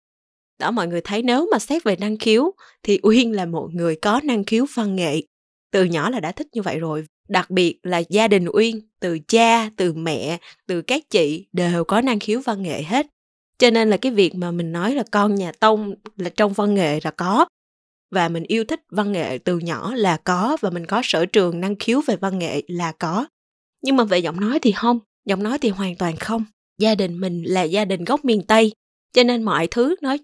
đó mọi người thấy nếu mà xét về năng khiếu thì uyên là một người có năng khiếu văn nghệ từ nhỏ là đã thích như vậy rồi đặc biệt là gia đình uyên từ cha từ mẹ từ các chị đều có năng khiếu văn nghệ hết cho nên là cái việc mà mình nói là con nhà tông là trong văn nghệ là có và mình yêu thích văn nghệ từ nhỏ là có và mình có sở trường năng khiếu về văn nghệ là có nhưng mà về giọng nói thì không giọng nói thì hoàn toàn không gia đình mình là gia đình gốc miền tây cho nên mọi thứ nói